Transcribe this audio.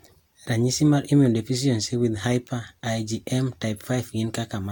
Ranyisi mag Immunodeficiency with hyper IgM type 5 gin kaka